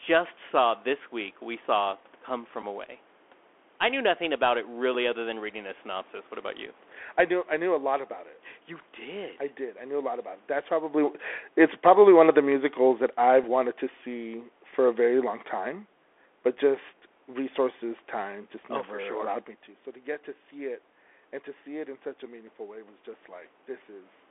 just saw this week we saw Come From Away, I knew nothing about it really other than reading a synopsis. What about you? I knew I knew a lot about it. You did. I did. I knew a lot about it. That's probably it's probably one of the musicals that I've wanted to see for a very long time, but just resources time just oh, never oh, sure. allowed me to. So to get to see it and to see it in such a meaningful way was just like this is